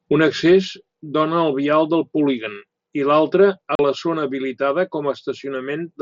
Un accés dóna al vial del polígon i l'altre la zona habilitada com a estacionament